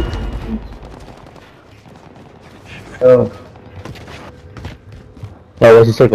Oh. there's a circle.